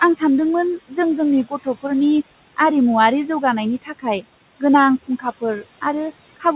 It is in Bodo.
आं सानदोंमोन जों जोंनि गथ'फोरनि आरिमुवारि जौगानायनि थाखाय गोनां फुंखाफोर आरो